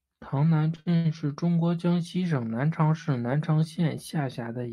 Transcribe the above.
塘南镇是中国江西省南昌市南昌县下辖的